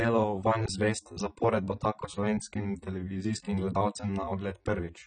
delov Vojne zvezd zapored bo tako slovenskim televizijskim gledalcem na ogled prvič!